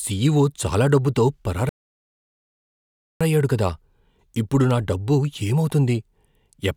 CEO చాలా డబ్బుతో పరారయ్యాడు కదా, ఇప్పుడు నా డబ్బు ఏమవుతుంది?